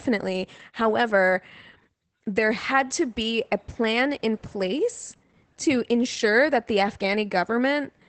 indefinitely. However, there had to be a plan in place to ensure that the Afghani government,